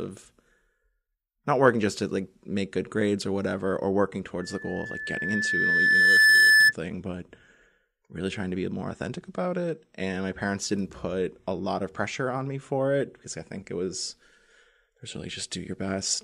of not working just to like make good grades or whatever, or working towards the goal of like getting into an elite university or something, but really trying to be more authentic about it. And my parents didn't put a lot of pressure on me for it because I think it was there's really just do your best